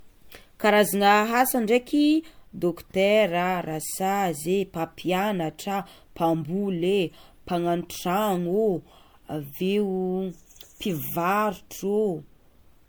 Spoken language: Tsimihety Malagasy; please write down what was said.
Karazagna asa ndraiky: doctera, rasazy, mpampianatra, mpamboly e, mpagnagno tragno aveo, mpivarotro